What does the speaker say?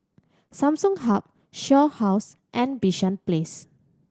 Samsung Hub Shaw House and Bishan Place